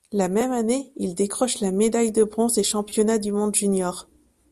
La même année, il décroche la médaille de bronze des championnats du monde junior.